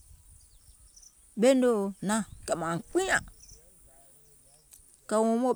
ɓeènu òo, hnaȧŋ, kɛ̀ mȧuŋ kpiinyȧŋ, kɛ̀ wòum woò